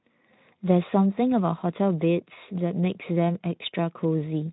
there's something about hotel beds that makes them extra cosy